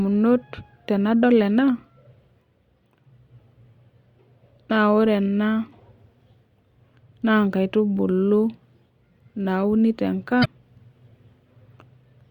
edamunot tenadol ena naa ore ena naa nkaitubulu nauno tenkang